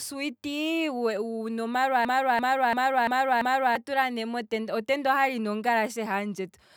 uusweet, wuna omalwaala tula ne motenda, otenda okwali ne ongalashe haandjetu,